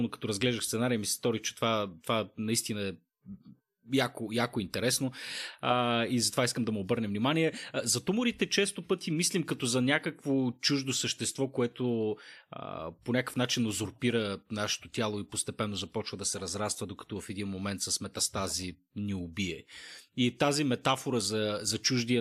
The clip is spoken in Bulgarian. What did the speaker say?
но като разглеждах сценария ми се стори, че това, това наистина е яко, яко интересно а, и затова искам да му обърнем внимание. За туморите често пъти мислим като за някакво чуждо същество, което а, по някакъв начин узурпира нашето тяло и постепенно започва да се разраства, докато в един момент с метастази ни убие. И тази метафора за, за чуждия